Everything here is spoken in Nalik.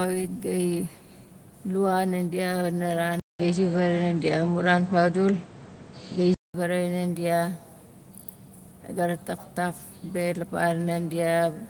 xawit gai lua nandia wana ran gai ziar varaxain nandia amu ran faudul gai ziar varaxain nandia gai rataktak be la parnan dia a